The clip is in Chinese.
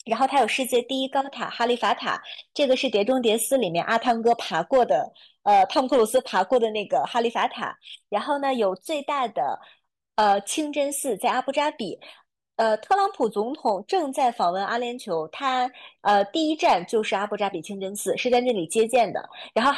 然后它有世界第一高塔哈利法塔，这个是《碟中谍四》里面阿汤哥爬过的，呃，汤姆克鲁斯爬过的那个哈利法塔。然后呢，有最大的呃清真寺在阿布扎比。呃，特朗普总统正在访问阿联酋，他呃第一站就是阿布扎比清真寺，是在那里接见的。然后